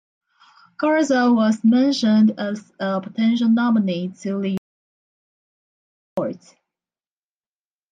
Garza was mentioned as a potential nominee to the Court.